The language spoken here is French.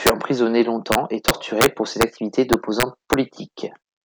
emprisonné longtemps et torturé pour ses activités d'opposant politique.